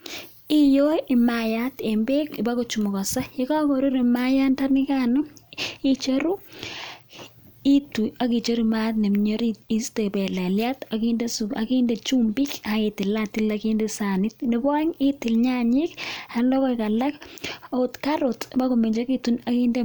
Iyoi maiyat eng beek ipokochemukanso, ye kakoruur mayaandikan icheru, itui ak icheru maayat nemi ariit, iiste peleliet akinde chumbik aki tilatil akinde sanit. Nebo aeng itil nyanyik ak logoek alak akot carrot ipkomengechitun akinde